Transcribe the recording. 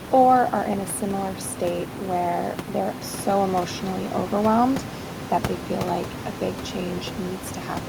or are in a similar state where they're so emotionally overwhelmed that they feel like a big change needs to happen,